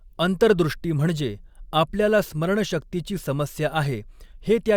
अंतर्दृष्टी म्हणजे आपल्याला स्मरणशक्तीची समस्या आहे, हे त्या